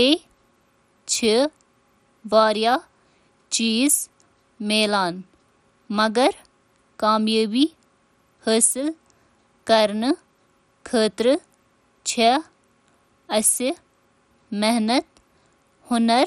فٲصلہٕ کرنہٕ خٲطرٕ پنُن گٹ احساس